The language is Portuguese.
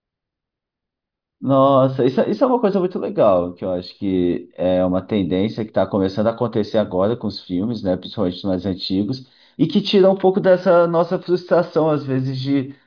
Nossa, isso, é, isso é uma coisa muito legal, que eu acho que é uma tendência que está começando a acontecer agora com os filmes, né, principalmente os mais antigos, e que tira um pouco dessa nossa frustração, às vezes, de